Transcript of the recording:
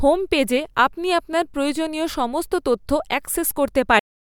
Home পেজে আপনি আপনার প্রয়োজনীয় সমস্ত তথ্য অ্যাক্সেস করতে পারেন।